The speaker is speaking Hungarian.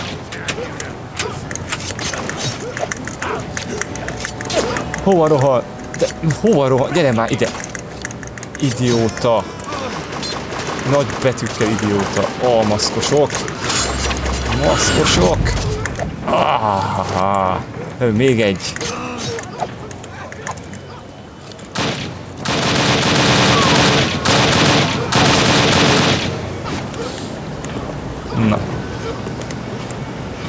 Hova rohal? De hova rohal? Gyere már ide! Idióta! Nagy betűkkel idióta. Almaszkosok! Maszkosok! Ah, ha, ha. Még egy.